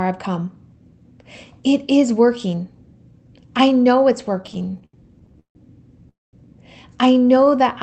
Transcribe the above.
I've come. It is working. I know it's working. I know that